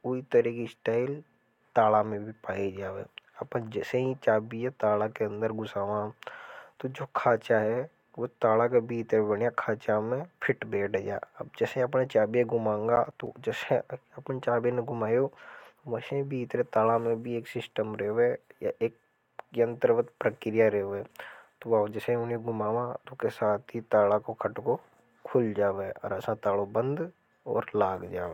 वही तरह की स्टाइल ताला में भी पाया जाओगा अपने जैसे ही चाबी ये ताला के अंदर गुसवा तो जो ख़ाचा हे तला के भीतरे बनिया ख़ाचामें फिट बैठ जाअब जसा ही अपन चाबी गुमांगा। वैसे भीतरे ताला में भी एक सिस्टम रेवेे या एक यंत्रवत प्रक्रिया रहे हुए तो वह जैसे उन्हें गुमावा। तो के साथ ही ताला को खटको खुल जावे और असा तालों बंद और लाग जावे।